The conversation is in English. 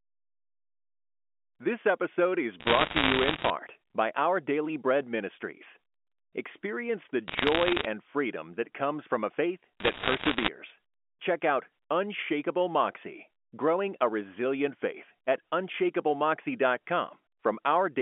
This episode is brought to you in part by Our Daily Bread Ministries. Experience the joy and freedom that comes from a faith that perseveres. Check out Unshakable Moxie, Growing a Resilient Faith at unshakablemoxie.com from Our